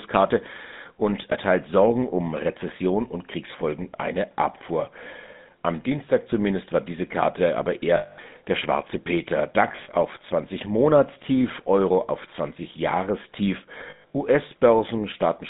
und erteilt Sorgen um Rezession und Kriegsfolgen eine Abfuhr. Am Dienstag zumindest war diese Karte aber eher der schwarze Peter. DAX auf 20 Monatstief, Euro auf 20 Jahrestief. US-Börsen starten